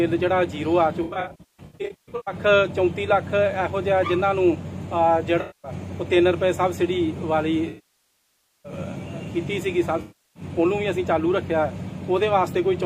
bill ਜਿਹੜਾ zero ਆ ਚੁੱਕਾ 33 ਕੋ ਲੱਖ 34 ਲੱਖ ਇਹੋ ਜਿਹਾ ਜਿਨ੍ਹਾਂ ਨੂੰ ਉਹ 3 ਰੁਪਏ ਸਬਸਿਡੀ ਵਾਲੀ ਕੀਤੀ ਸੀਗੀ ਉਹਨੂੰ ਵੀ ਅਸੀਂ ਚਾਲੂ ਰੱਖਿਆ ਉਹਦੇ ਵਾਸਤੇ ਕੋਈ